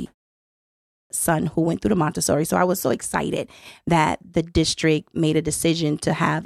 son who went through the Montessori. So I was so excited that the district made a decision to have